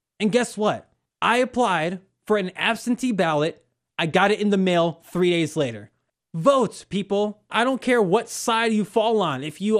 And guess what? I applied for an absentee ballot. I got it in the mail three days later. Vote, people. I don't care what side you fall on, if you